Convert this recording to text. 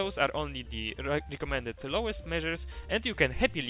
those are only the re recommended lowest measures and you can happily